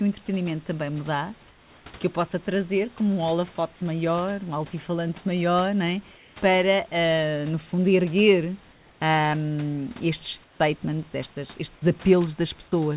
o entretenimento também me dá, que eu possa trazer como um holofote maior, um altifalante maior, né? para, uh, no fundo, erguer um, ah, estes statements, estas, estes apelos das pessoas.